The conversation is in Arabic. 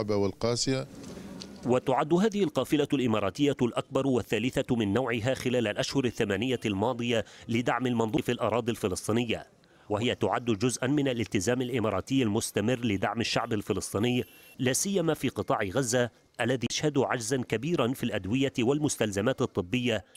والقاسية وتعد هذه القافلة الإماراتية الأكبر والثالثة من نوعها خلال الأشهر الثمانية الماضية لدعم المنظومة في الأراضي الفلسطينية وهي تعد جزءا من الالتزام الاماراتي المستمر لدعم الشعب الفلسطيني لا سيما في قطاع غزه الذي يشهد عجزا كبيرا في الادويه والمستلزمات الطبيه